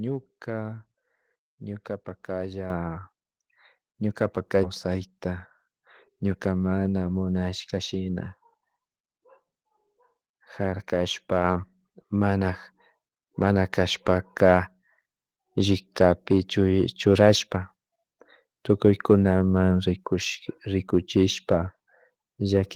ñuka ñuka pakalla, ñuka pakalla kawsayta, ñuka mana munashka shina jarkashpa mana mana kashpaka llikapi churashpa tukuykunaman rikush rikuchishka llakish